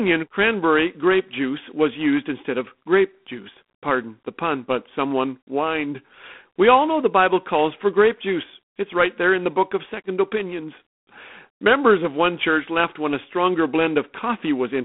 cranberry grape juice was used instead of grape juice. Pardon the pun, but someone whined. We all know the Bible calls for grape juice. It's right there in the book of second opinions. Members of one church left when a stronger blend of coffee was